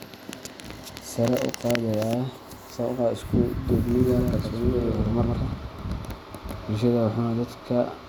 sare u qaadaa isku duubnida, kalsoonida, iyo horumarka bulshada, wuxuuna dadka